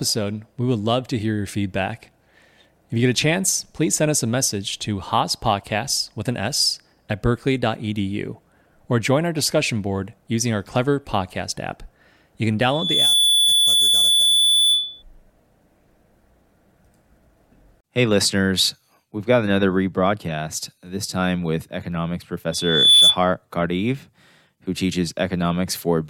episode, we would love to hear your feedback. If you get a chance, please send us a message to Haas Podcasts with an S at berkeley.edu or join our discussion board using our Clever podcast app. You can download the app at clever.fm. Hey, listeners. We've got another rebroadcast, this time with economics professor Shahar Kariv, who teaches economics for